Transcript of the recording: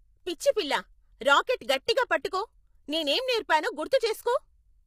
పిచ్చి పిల్లా. రాకెట్ గట్టిగా పట్టుకో. నేనేం నేర్పానో గుర్తుచేస్కో.